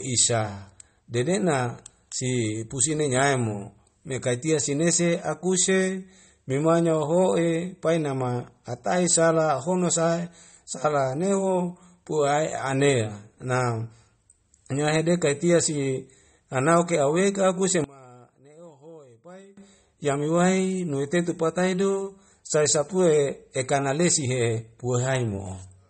sa dedena si pusi nai nya aemo mekaitia sinese akuse memaunya hoho'e painama ataisala hono sae sala neu ho pua ae anea na nyahede kaitia si hanauk ke aweka kuse ma ne'o hoe pae yami wae nuwetetu patai do sai sapue ekana lesi hehe pua hae mo'o